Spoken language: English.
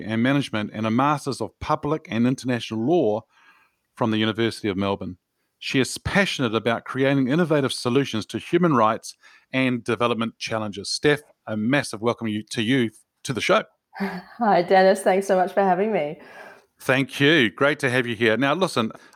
and Management, and a Master's of Public and International Law from the University of Melbourne. She is passionate about creating innovative solutions to human rights and development challenges. Steph, a massive welcome to you to the show. Hi, Dennis. Thanks so much for having me. Thank you. Great to have you here. Now, listen,